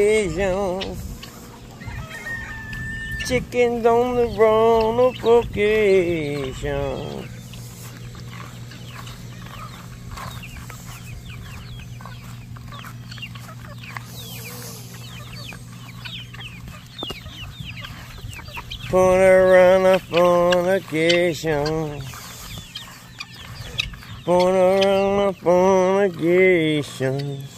occasion. Chickens on the run of occasion. for the run of fornication. For the run of fornication.